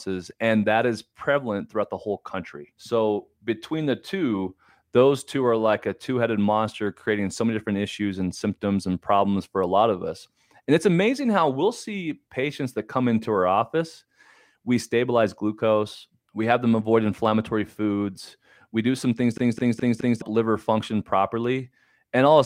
And that is prevalent throughout the whole country. So between the two, those two are like a two headed monster, creating so many different issues and symptoms and problems for a lot of us. And it's amazing how we'll see patients that come into our office we stabilize glucose, we have them avoid inflammatory foods, we do some things to help liver function properly. And all of